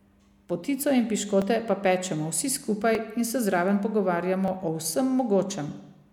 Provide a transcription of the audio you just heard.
Potico in piškote pa pečemo vsi skupaj in se zraven pogovarjamo o vsem mogočem.